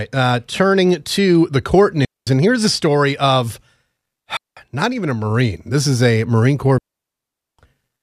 uh, turning to the court news, and here's a story of not even a Marine. This is a Marine Corps